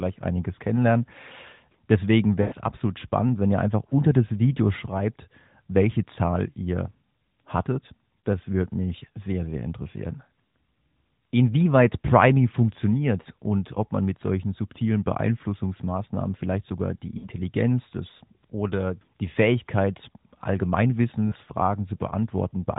gleich einiges kennenlernen. Deswegen wäre es absolut spannend, wenn ihr einfach unter das Video schreibt, welche Zahl ihr hattet. Das würde mich sehr, sehr interessieren. Inwieweit Priming funktioniert und ob man mit solchen subtilen Beeinflussungsmaßnahmen vielleicht sogar die Intelligenz des oder die Fähigkeit, Allgemeinwissensfragen zu beantworten,